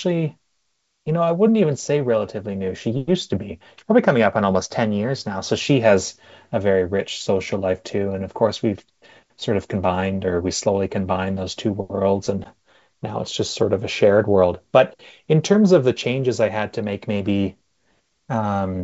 Actually, you know, I wouldn't even say relatively new. She used to be. She's probably coming up on almost 10 years now. So she has a very rich social life too. And of course, we've sort of combined or we slowly combine those two worlds. And now it's just sort of a shared world. But in terms of the changes I had to make, maybe um